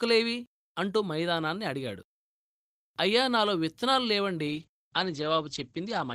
మొక్కలేవి అంటూ మైదానాన్ని అడిగాడు అయ్యా నాలో విత్తనాలు లేవండి అని జవాబు చెప్పింది ఆ